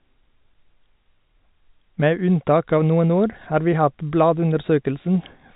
Med unntak av noen år har vi hatt bladundersøkelsen